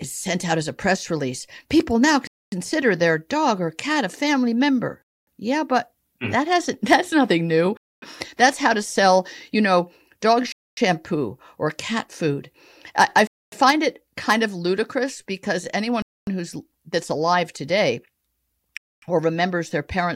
sent out as a press release. People now consider their dog or cat a family member. Yeah, but hmm. that hasn't, that's nothing new. That's how to sell, you know, dog shampoo or cat food. I, I find it kind of ludicrous because anyone who's that's alive today or remembers their parents